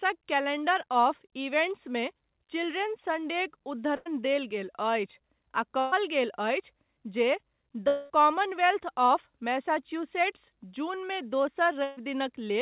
calendar of इवेण्ट्समे, children सण्डेक उद्धरण देल गेल अछि, आ कहल गेल अछि, जे द कॉमनवेल्थ ऑफ मैसाचुसेट्स, जूनमे दोसर रवि दिनक लेल